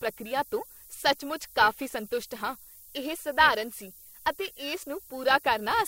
ਪ੍ਰਕਿਰਿਆ ਤੋਂ ਸੱਚਮੁੱਚ ਕਾਫ਼ੀ ਸੰਤੁਸ਼ਟ ਹਾਂ। ਇਹ ਸਧਾਰਨ ਸੀ ਅਤੇ ਇਸ ਨੂੰ ਪੂਰਾ ਕਰਨਾ